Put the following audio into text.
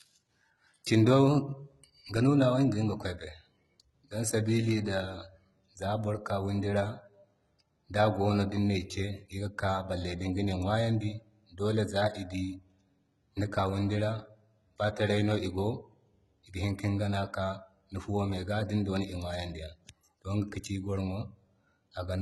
kindo gi kebe ŋgey ga ŋgey koyo bay. Don sabili da za boro ka wundi ra da gwarŋo di ni na kee iga ka. Balle di nigani ŋwayandi dole za i di nika wundi ra ba taray no igo iga hini kin gana ni fuuwo me ga dindoni i ŋwayandi yan. To iga ga ci gwargo aga